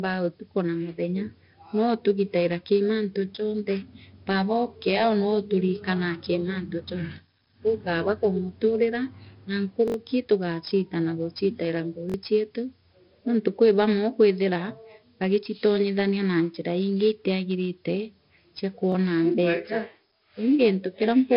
utuku na muthenya nwoothigittare kir mantu jontre babookiu nwoo uturikanaa ki manthi jonte kou kaaba kumuthirira na nkuriki tugaachiitana guchitaira ngugi chieth nonthi kwi bamwe ukwithirira bagichitunyithenia na njira iingi itiaginite cha kwona mbicha uu ginthy kina